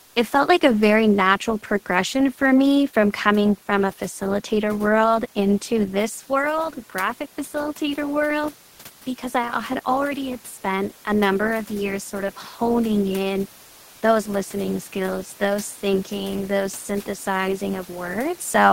it felt like a very natural progression for me from coming from a facilitator world into this world, graphic facilitator world, because I had already had spent a number of years sort of honing in those listening skills, those thinking, those synthesizing of words. So